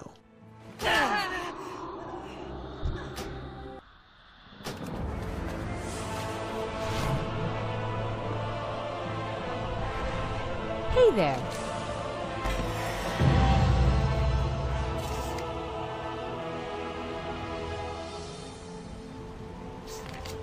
Hey there.